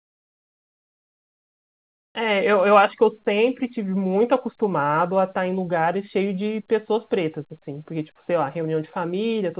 É, eu, eu acho que eu sempre tive muito acostumado a estar em lugares cheios de pessoas pretas, assim, porque, tipo, sei lá, reunião de família,